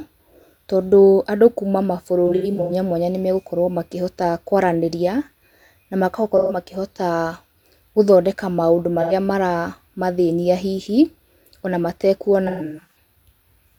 tondũ andũ kuma mabũrũri mwanyamwanya nĩmagũkorwo makĩhota kwaranĩria, na magakorwo makĩhota gũthondeka maũndũ marĩa mara mathĩnia hihi, ona matekuonana.